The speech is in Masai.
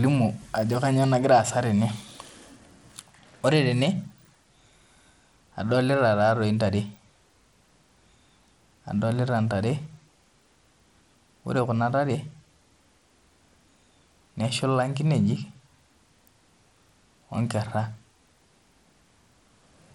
atolimu ajo kanyio nagira aasa tene ore tene adolita ntare ore kuna tare neshula nkinejik onkera